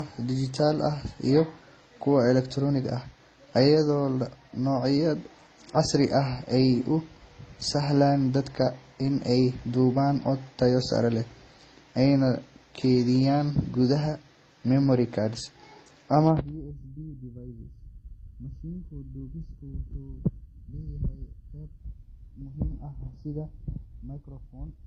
dijital ah iyo kuwa analoogga ah, iyadoo noocyada casriga ah ay u sahlaan dadka in ay duubaan cod tayo sare leh ayna keydiyaan gudaha memory cards ama USB devices. Mashiinka duubista wuxuu leeyahay qaybo muhiim ah sida microphone,